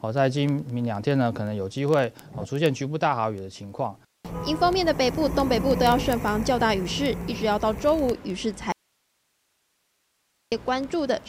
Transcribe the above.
哦，在今明两天呢，可能有机会哦出现局部大豪雨的情况。云方面的北部、东北部都要慎防较大雨势，一直要到周五雨势才别关注的